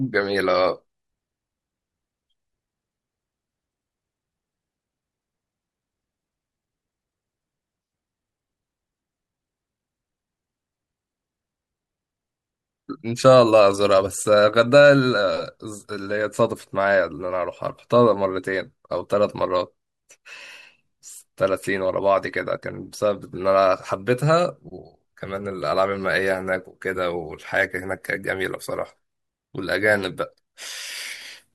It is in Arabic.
جميله ان شاء الله ازورها بس الغردقه ال- اللي هي اتصادفت معايا ان انا اروحها رحتها مرتين او ثلاث مرات ثلاث سنين ورا بعض كده كان بسبب إن أنا حبيتها وكمان الألعاب المائية هناك وكده والحياة كانت هناك كانت جميلة بصراحة والأجانب بقى